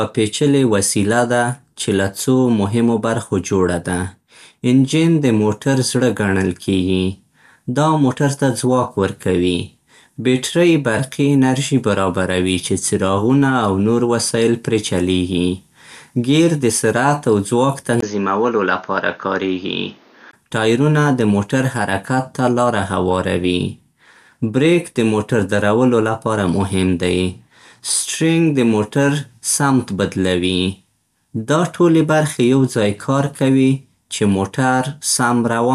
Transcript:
پيچلې وسيله ده چې له څو مهمو برخو جوړه ده. انجن د موټر زړه ګڼل کېږي، دا موټر ته ځواک ورکوي. بېټرۍ برقي انرژي برابروي چې څراغونه او نور وسايل پرې چلېږي. ګير د سرعت او ځواک تنظيمولو لپاره کارېږي. ټايرونه د موټر حرکت ته لاره هواروي. برېک د موټر درولو لپاره مهم دی. سټرېنګ د موټر سمت بدلوي. دا ټولې برخې يوځای کار کوي چې موټر سم روان